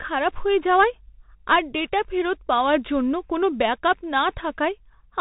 খারাপ হয়ে যাওয়ায় আর ডেটা ফেরত পাওয়ার জন্য কোনও ব্যাকআপ না থাকায়